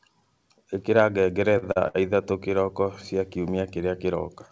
ikira ngengere thaa ithatu kiroko cia Kiumia kĩrĩa kĩroka